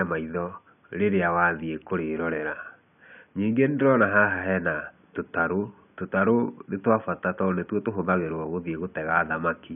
maitho rĩrĩa wathiĩ kũrĩrorera, ningĩ nĩndĩrona haha hena tũtarũ, tũtarũ nĩ twa bata, tondũ nĩtuo tũhũthagĩrwo gũthiĩ gũtega thamaki